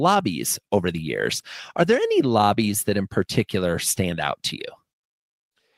lobbies over the years. Are there any lobbies that in particular stand out to you?